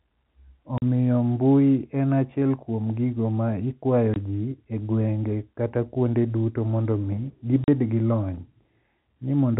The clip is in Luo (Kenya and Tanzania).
Omiyo mbui en achiel kuom gigo ma ikwayo ji e gwenge kata kuonde duto mondo mi gibed gi lony. Ni mondo